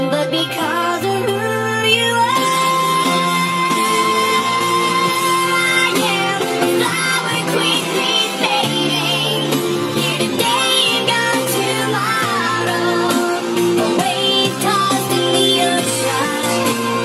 become